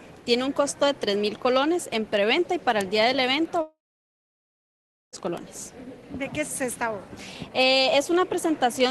tiene un costo de 3.000 colones en preventa y para el día del evento colones. ¿De qué es esta eh, es una presentación del